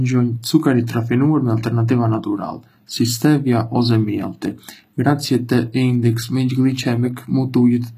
shkanjon cukari të rafinuar me alternativa natyrale, si stevia ose mjalti, graxie të indeks glicemik më të ulët